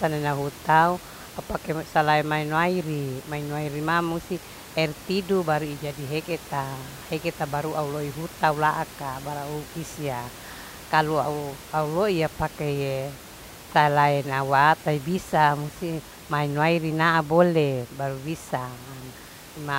tana nia mutao apake salae emae nuairi. ma nuari ma musi ertidu baru ijadi heketa. heketa baru auloi huta ulaaka bara au isia kalu auloiya pake ye salaena wa taibisa musi main wairi na abole baru bisa ima